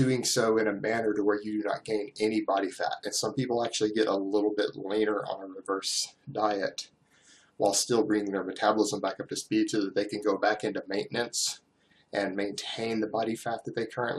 doing so in a manner to where you do not gain any body fat. And some people actually get a little bit leaner on a reverse diet while still bringing their metabolism back up to speed so that they can go back into maintenance and maintain the body fat that they currently